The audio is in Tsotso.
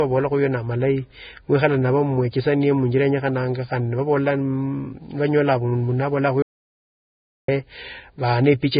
kababala khuwe na amalahi muehesanie mumbira enyekhananga khandi mundu nabola mubakaya.